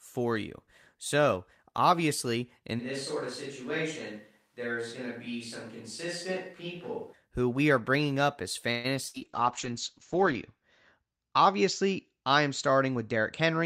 for you. So, obviously, in this sort of situation, there's going to be some consistent people who we are bringing up as fantasy options for you. Obviously, I am starting with Derrick Henry,